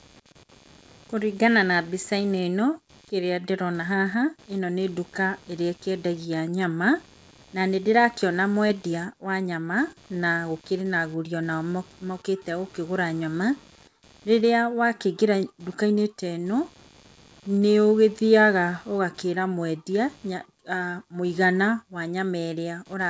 Kũringana na mbica-inĩ ĩno kĩrĩa ndĩrona haha nĩ nduka ĩrĩa ĩkĩendagia nyama na nĩ ndĩrakĩona mwendia wa nyama na gũkĩrĩ na agũri onao mokĩte gũkĩgũra nyama. Rĩrĩa wakĩingira nduka -inĩ ta ĩno nĩũgĩthiaga ũgakĩra mwendia mũigana wa nyama ĩrĩa